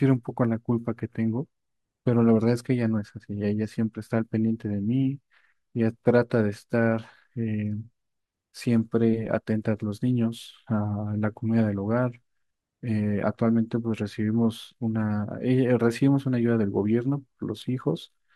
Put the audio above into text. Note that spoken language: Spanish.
un poco la culpa que tengo, pero la verdad es que ella no es así, ella ella siempre está al pendiente de mí, ella trata de estar... eh, siempre atentas los niños, a la comida del hogar. Eh, actualmente pues recibimos una, ella- recibimos una ayuda del gobierno, por los hijos